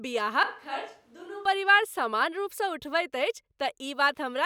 बियाहक खर्च दुनू परिवार समान रूपसँ उठबैत अछि तँ ई बात हमरा